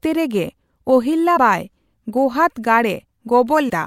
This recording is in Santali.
ᱨᱮᱜᱮ ᱚᱦᱤᱞᱭᱟ ᱵᱟᱭ ᱜᱳᱦᱟᱫ ᱜᱟᱲᱼᱮ ᱜᱚᱵᱚᱞ ᱞᱮᱫᱟ ᱾